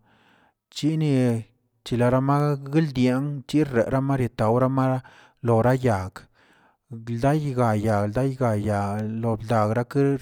chini chilarama guildian yireramariet worama norayag, ldaldayag daygaya oldagrakə